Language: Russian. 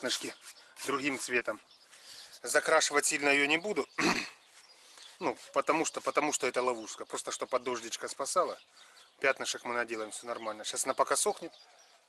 пятнышки, другим цветом. Закрашивать сильно ее не буду. ну, потому что, потому что это ловушка. Просто, чтобы под дождичка спасала. Пятнышек мы наделаем, все нормально. Сейчас она пока сохнет.